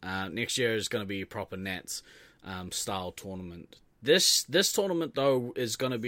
Uh, next year is going to be proper Nats um, style tournament. This this tournament though is going to